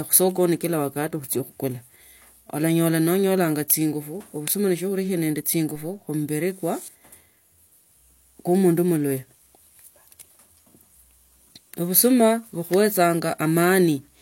khusokoni kila wakati khuchia khukula ulonyola nonyolanga chingufu obusuma nesiokhulia sili nende chingufu ku mubabbiri kwa mundu mwinoyo obusuma bukhuechanga amani